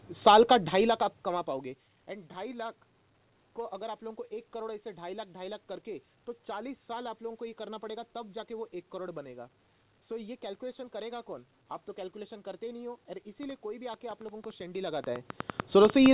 साल का ढाई लाख आप कमा पाओगे एंड ढाई लाख को अगर आप लोगों को एक करोड़ ऐसे ढाई लाख ढाई लाख करके तो चालीस साल आप लोगों को ये करना पड़ेगा तब जाके वो एक करोड़ बनेगा सो so, ये कैलकुलेशन करेगा कौन आप तो कैलकुलेशन करते नहीं हो और इसीलिए कोई भी आके आप लोगों को शेंडी लगाता है सो दोस्तों ये